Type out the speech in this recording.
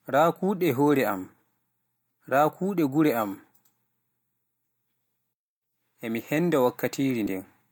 raa kuuɗe hoore am, ra kuuɗe guree am, e mi heenda wakkatire nden,